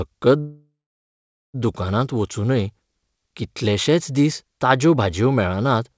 झक्कत दुकानांत वचूनय कितलेशेच दिस ताज्यो भाजयो मेळनात